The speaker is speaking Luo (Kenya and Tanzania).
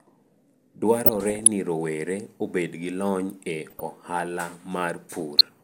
Dwarore ni rowere obed gi lony e ohala mar pur.